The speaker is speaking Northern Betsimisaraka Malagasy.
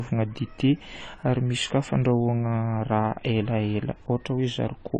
dite ary misy ka fandrahoagna raha elaela, ohatra hoe zarikô.